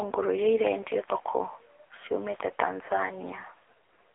Itũngũrũ iria ireendio thoko ciumĩte Tanzania